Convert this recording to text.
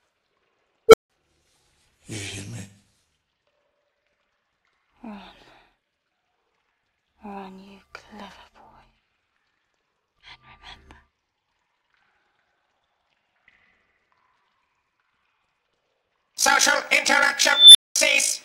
Excuse me. Run. Run, you clever boy. And remember. Social interaction cease!